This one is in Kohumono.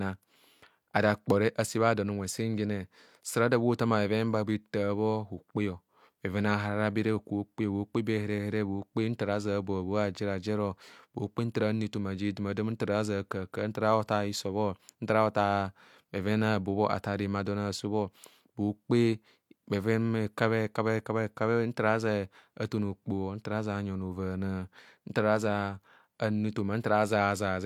iina, ada akpo re ase bha don unwe senjene sạ ara adạ bhothaama bheven ba bhe thaa bho hokpe. Bhokpe be herehere, bhokpe nta ara azen abhoa bhoa, ajerajero. Bhokpe nta ara anu ethoma ja edamadam ọ. Nta ara aʒen akahakaha, nta ara aothaa hisọ bhọ. Athaa rema on aaso bho. Bhokpe bheven hekabhe hekabhe, he kabhe, hekabhe, nta ara aʒen athọn okpohọ, nta ara aʒen anyi ọnọọ hovaana, nta ara aʒen anu ethoma, nta ara aʒen azeze